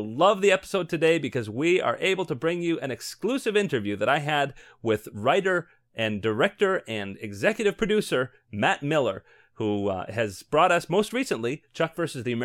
love the episode today because we are able to bring you an exclusive interview that I had with writer and director and executive producer Matt Miller, who uh, has brought us most recently Chuck versus the